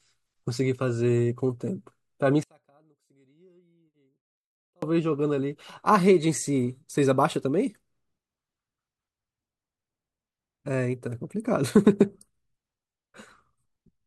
conseguir fazer com o tempo. Pra mim, sacar, não conseguiria e talvez jogando ali. A rede em si, vocês abaixam também? É, então é complicado.